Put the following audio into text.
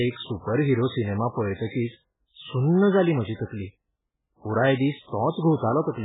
एक superhero cinema पळयतकीच सुन्न जाली म्हाजी तकली. पुराय दीस तोच घुंवतालो तकलेंत.